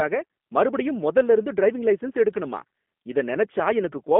மறுபடியும் மொதல்ல இருந்து டிரைவிங் லைசென்ஸ் எடுக்கணுமா இத நினைச்சா எனக்கு